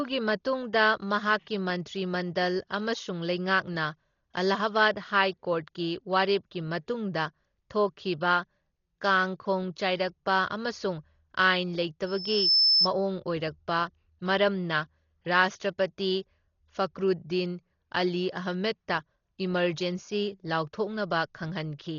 ꯃꯇꯨꯡꯗ ꯃꯍꯥꯛꯀꯤ ꯃꯟꯇ꯭ꯔꯤ ꯃꯟꯗꯜ ꯑꯃꯁꯨꯡ ꯂꯧꯉꯥꯛꯅ ꯑꯦꯂꯥꯍꯕꯥꯗ ꯍꯥꯏ ꯀꯣꯔꯠꯀꯤ ꯋꯥꯔꯦꯞꯀꯤ ꯃꯇꯨꯡꯗ ꯊꯣꯛꯈꯤꯕ ꯀꯥꯡ ꯈꯣꯡ ꯆꯥꯏꯔꯛꯄ ꯑꯃꯁꯨꯡ ꯑꯥꯏꯟ ꯂꯩꯇꯕꯒꯤ ꯃꯑꯣꯡ ꯑꯣꯏꯔꯛꯄ ꯃꯔꯝꯅ ꯔꯥꯁꯇ꯭ꯔꯄꯇꯤ ꯐꯈ꯭ꯔꯨꯗꯗꯤꯟ ꯑꯂꯤ ꯑꯍꯃꯦꯗꯇ ꯏꯃꯔꯖꯦꯟꯁꯤ ꯂꯥꯎꯊꯣꯛꯅꯕ ꯈꯪꯍꯟꯈꯤ꯫